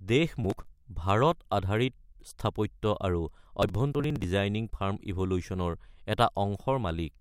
দেশমুখ ভাৰত আধাৰিত স্থাপত্য আৰু অভ্যন্তৰীণ ডিজাইনিং ফাৰ্ম ইভল্যুশনৰ এটা অংশৰ মালিক।